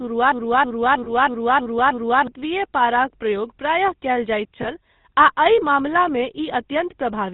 तत्वीय पाराक प्रयोग प्रायः कयल जाइत छल, आ एहि मामिलामे ई अत्यन्त प्रभावी